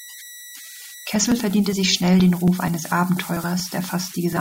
Kessel verdiente sich schnell den Ruf eines Abenteurers, der fast die